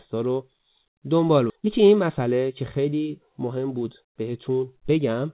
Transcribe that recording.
ها رو دنبال یکی این مسئله که خیلی مهم بود بهتون بگم